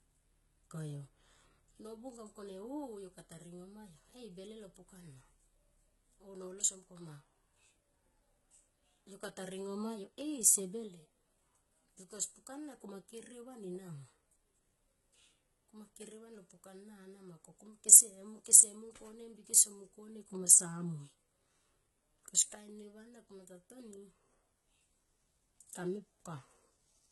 Koyu. Nobung so mungkone o o kata ringomayo e bale lo pukana o nolo so mungkoma yo kata ringoma yo e se bele bikos pukana kumakere van enama. Kuma kere van lo pukana nama, ko kese, kese mungkone mbike mungkone kuma sa mui bikos kain neva ana kuma ta toni kamepka,